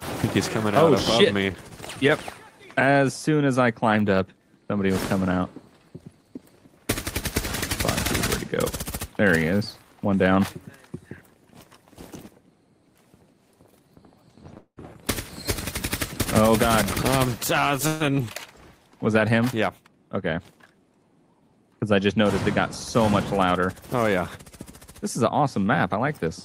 think he's coming out oh, above shit. me. Yep. As soon as I climbed up, somebody was coming out. where to go. There he is. One down. Oh god. Um, Dawson. Was that him? Yeah. Okay. Because I just noticed it got so much louder. Oh yeah. This is an awesome map. I like this.